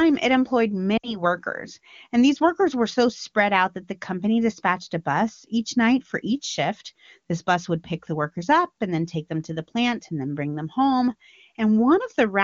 it employed many workers, and these workers were so spread out that the company dispatched a bus each night for each shift. This bus would pick the workers up and then take them to the plant and then bring them home. And one of the